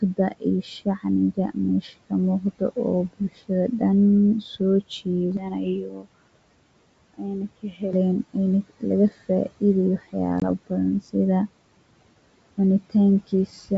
iyo shacniga mesha kamuqdo oo bulshada dan sojidhanayo, eyna kaxeleen, ena lagafaidayo waxyala badan, sidha cunitankisa